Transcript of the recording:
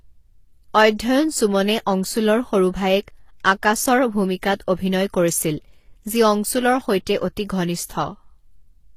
অধ্যয়ন সুমনে অংশুলৰ সৰু ভায়েক আকাশৰ ভূমিকাত অভিনয় কৰিছিল, যি অংশুলৰ সৈতে অতি ঘনিষ্ঠ।